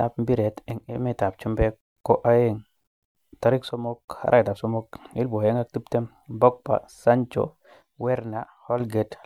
ab mbiret eng emet ab chumbek koaeng' 03.03.2020: Pogba ,Sancho, Werner, Holgate,